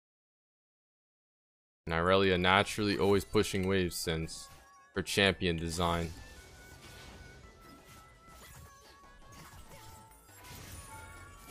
And Irelia naturally always pushing waves since her champion design.